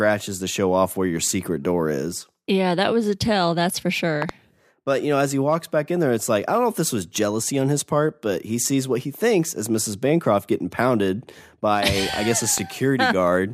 scratches to show off where your secret door is. Yeah, that was a tell, that's for sure. But you know, as he walks back in there, it's like I don't know if this was jealousy on his part, but he sees what he thinks is Mrs. Bancroft getting pounded by I guess a security guard.